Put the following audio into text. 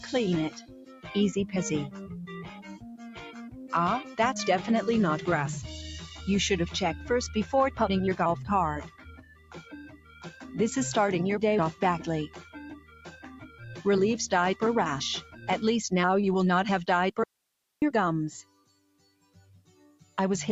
Clean it. Easy peasy. Ah, that's definitely not grass. You should have checked first before putting your golf cart. This is starting your day off badly. Relieves diaper rash. At least now you will not have diaper your gums. I was hit